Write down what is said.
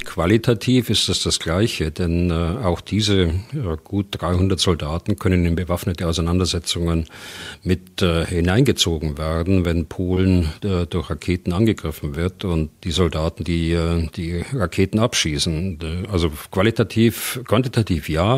qualitativ ist das das Gleiche, denn äh, auch diese äh, gut 300 Soldaten können in bewaffnete Auseinandersetzungen mit äh, hineingezogen werden, wenn Polen äh, durch Raketen angegriffen wird und die Soldaten die, äh, die Raketen abschießen. Also qualitativ, quantitativ ja,